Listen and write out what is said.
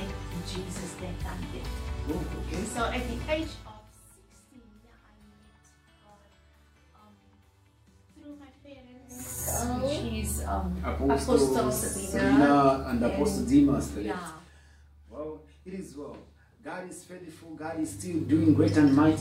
make Jesus that time yet. Oh, okay. So at the age of 16, I met God um, through my parents, She's which is um, Apostle, Sabina, and, and Apostle Dimas. Yeah. Well, it is well. God is faithful. God is still doing great and mighty